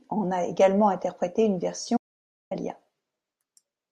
en a également interprété une version italien.